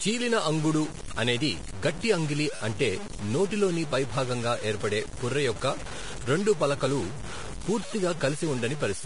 చీలిన అంగుడు అనేది గట్టి అంగిలి అంటే నోటిలోని పైభాగంగా ఏర్పడే పుర్రె యొక్క రెండు పలకలు పూర్తిగా కలిసి ఉండని పరిస్థితి.